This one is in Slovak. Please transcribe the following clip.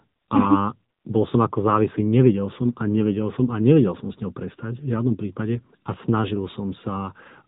A mhm. bol som ako závislý, nevedel som a nevedel som a nevedel som s ňou prestať v žiadnom prípade a snažil som sa